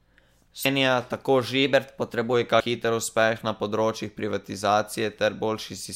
Slovenija, tako Žibret, potrebuje kak hiter uspeh na področju privatizacije ter boljši